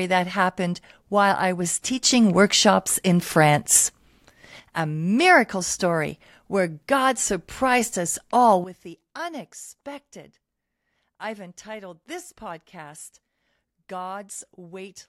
that happened while I was teaching workshops in France. A miracle story where God surprised us all with the unexpected. I've entitled this podcast, God's Weight